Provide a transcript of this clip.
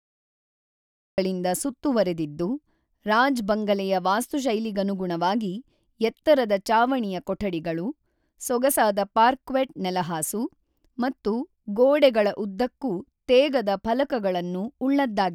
ಬಹು-ಮಜಲಿನ ಉದ್ಯಾನಗಳಿಂದ ಸುತ್ತುವರೆದಿದ್ದು, ರಾಜ್ ಬಂಗಲೆಯ ವಾಸ್ತುಶೈಲಿಗನುಗುಣವಾಗಿ, ಎತ್ತರದ ಚಾವಣಿಯ ಕೊಠಡಿಗಳು, ಸೊಗಸಾದ ಪಾರ್ಕ್ವೆಟ್ ನೆಲಹಾಸು ಮತ್ತು ಗೋಡೆಗಳ ಉದ್ದಕ್ಕೂ ತೇಗದ ಫಲಕಗಳನ್ನು ಉಳ್ಳದ್ದಾಗಿದೆ.